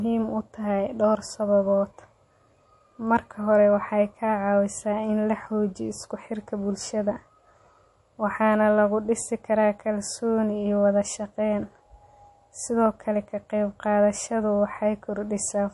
muhiim utahay door sababod, marka horee wexey ka cawisaa in laxojiyo iskuxirka bulshaada, waxana lagu disi karaa kalsoni iyo wadha shaqen, sitho kalee kaqeeb qadhashadu waxey kordisa